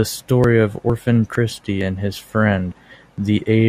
story of orphaned Christie and his friend, the